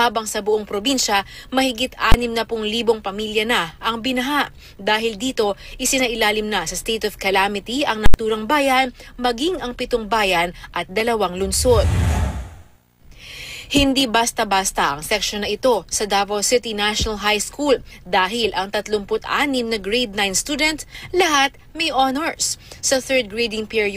Habang sa buong probinsya, mahigit 60,000 pamilya na ang binaha. Dahil dito, isinailalim na sa state of calamity ang naturang bayan, maging ang pitong bayan at dalawang lungsod. Hindi basta-basta ang seksyon na ito sa Davao City National High School dahil ang 36 na grade 9 student lahat may honors. Sa third grading period,